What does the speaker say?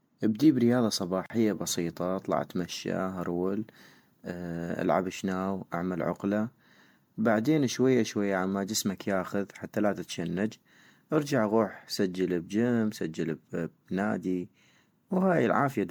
ابدي برياضة صباحية بسيطة ، اطلع اتمشى ، هرول ، االعب شناو اعمل عقلة - بعدين شوية شوية عما جسمك ياخذ حتى لا تتشنج ، ارجع غوح سجل بجم، سجل بنادي ، وهاي العافية